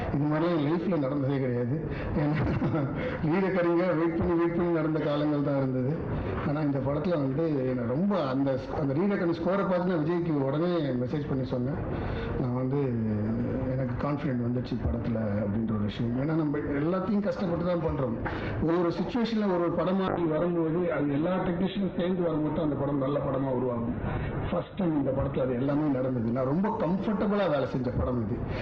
இது மாதிரிலாம் என் லைஃப்பில் நடந்ததே கிடையாது ஏன்னா லீட கடைங்க வெயிட் பண்ணி வெயிட் பண்ணி நடந்த காலங்கள் தான் இருந்தது ஆனால் இந்த படத்தில் வந்து என்னை ரொம்ப அந்த அந்த ரீரேக்கான ஸ்கோரை பார்த்து நான் விஜய்க்கு உடனே மெசேஜ் பண்ணி சொன்னேன் நான் வந்து எனக்கு கான்ஃபிடென்ட் வந்துடுச்சு படத்தில் அப்படின்ற ஒரு விஷயம் ஏன்னா நம்ம எல்லாத்தையும் கஷ்டப்பட்டு தான் பண்ணுறோம் ஒவ்வொரு சுச்சுவேஷனில் ஒரு ஒரு படமாகி வரும்போது அது எல்லா டெக்னீஷியனும் சேர்ந்து வரும்போது தான் அந்த படம் நல்ல படமாக உருவாகும் ஃபஸ்ட் டைம் இந்த படத்தில் அது எல்லாமே நடந்தது நான் ரொம்ப கம்ஃபர்டபுளாக வேலை செஞ்ச படம் இது